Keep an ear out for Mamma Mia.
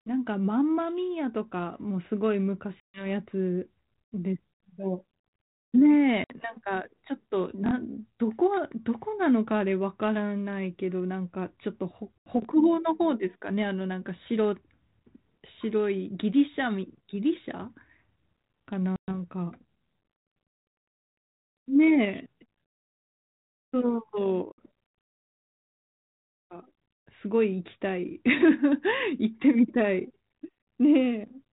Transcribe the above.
なんか、マンマミーアとかもすごい昔やつですけど、ねなんか、ちょっと、な、どこ、どこなのかでわからないけど、なんか、ちょっと北、北欧の方ですかね、あの、なんか白、白いギリシャみ、ギリシャかな、なんか、ねえ、そう、あすごい行きたい。行ってみたい。ねえ、